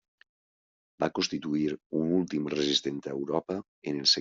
Va constituir un últim resistent a Europa en el